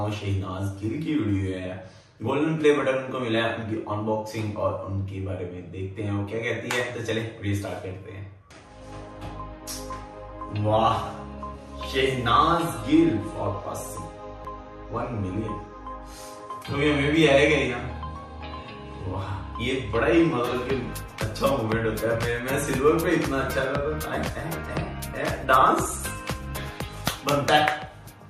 हूँ शहनाज गिल की वीडियो है गोल्डन प्ले बटन उनको मिला है उनकी अनबॉक्सिंग और उनके बारे में देखते हैं वो क्या कहती है तो चले वीडियो स्टार्ट करते हैं वाह Shehnaaz Gill for passing one million तो ये मैं भी आएगा ही ना वाह ये बड़ा ही मतलब अच्छा मूवमेंट होता है मैं मैं सिल्वर पे इतना अच्छा कर डांस तो बनता है